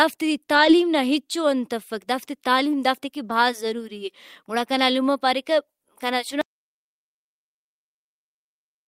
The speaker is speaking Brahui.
دافتے تعلیم نا ہچو انت افک دافتے تعلیم دافتے کن بھاز ضروری اے۔ گڑا کنا لمہ پاریکہ کنا چھنا